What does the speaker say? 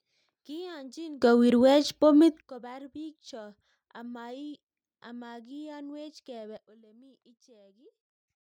Kiyanchiin kowirwech pomiit kopaar piik choo amagiyanweech kebee olemii icheek iiih?